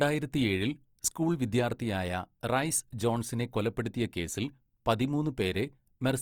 രണ്ടായിരത്തിയേഴിൽ school വിദ്യാർത്ഥിയായ Rhys ജോൺസിനെ കൊലപ്പെടുത്തിയ കേസിൽ പതിമൂന്ന് പേരെ